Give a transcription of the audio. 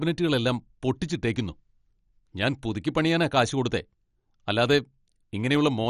കാബിനെറ്റുകളെല്ലാം പൊട്ടിച്ചിട്ടേക്കുന്നു, ഞാൻ പുതുക്കിപ്പണിയാനാ കാശ് കൊടുത്തേ, അല്ലാതെ ഇങ്ങനെയുള്ള